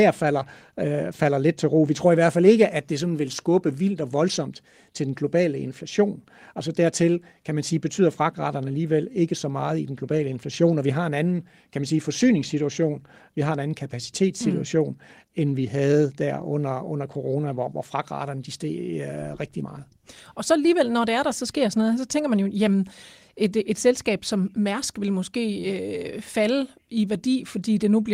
falder, øh, falder lidt til ro. Vi tror i hvert fald ikke, at det sådan vil skubbe vildt og voldsomt til den globale inflation. Altså dertil, kan man sige, betyder fragretterne alligevel ikke så meget i den globale inflation, og vi har en anden, kan man sige, forsyningssituation, vi har en anden kapacitetssituation, mm. end vi havde der under, under corona, hvor, hvor fragretterne de steg øh, rigtig meget. Og så alligevel, når det er der, så sker sådan noget, så tænker man jo, jamen, et, et selskab som Mærsk vil måske øh, falde i værdi, fordi det nu bliver